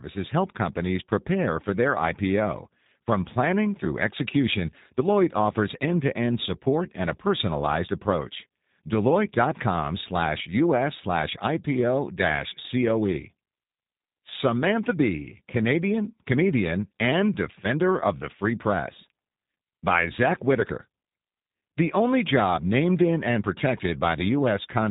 services help companies prepare for their IPO. From planning through execution, Deloitte offers end-to-end support and a personalized approach. Deloitte.com slash US slash IPO dash COE. Samantha Bee, Canadian, comedian, and defender of the free press by Zack Whittaker. The only job named in and protected by the U.S.